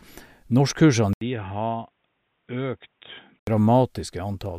Norskkursene, de har økt dramatisk i antall.